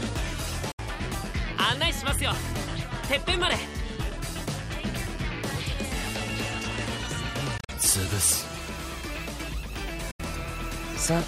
案内しますよてっぺんまで潰すさ